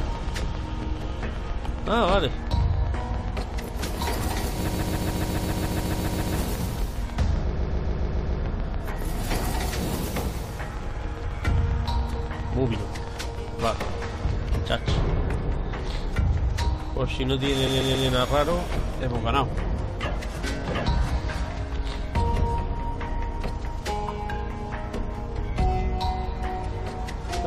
Ah, vale. Si no tiene nada raro, hemos ganado.